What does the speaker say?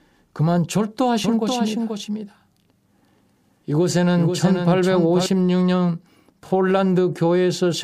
그만 졸도하신 곳입니다. 이곳에는 1856년 폴란드 교회에서